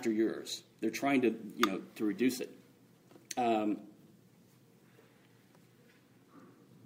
yours. They're trying to, you know, to reduce it. Um,